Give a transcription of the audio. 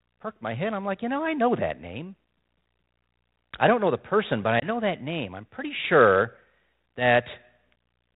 perked my head. I'm like, you know, I know that name. I don't know the person, but I know that name. I'm pretty sure that